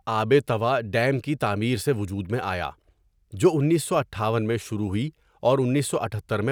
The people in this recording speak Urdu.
آب توا ڈیم کی تعمیر سے وجود میں آیا، جو انیسو اٹھاون میں شروع ہوئی اور اُنیسواٹھتہر میں